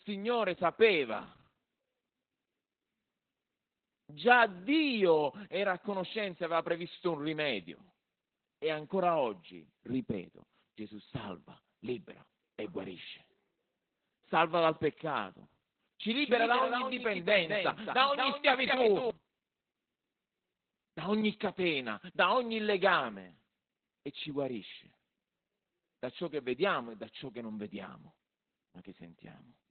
Signore sapeva Già Dio era a conoscenza e aveva previsto un rimedio. E ancora oggi, ripeto, Gesù salva, libera e guarisce. Salva dal peccato, ci libera da ogni dipendenza, da ogni schiavitù, da ogni catena, da ogni legame e ci guarisce da ciò che vediamo e da ciò che non vediamo, ma che sentiamo.